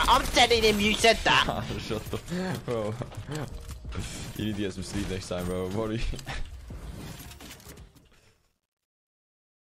I'm telling him you said that. Shut up, bro. you need to get some sleep next time, bro. What are you?